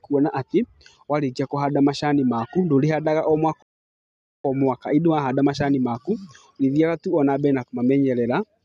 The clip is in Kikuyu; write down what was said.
kuona atĩ warĩkia kũhanda macani maku ndũrĩhandaga o mwaka o mwaka. Indĩ wahanda macani maku, ũrĩthiaga tu o na mbere kũmamenyerera,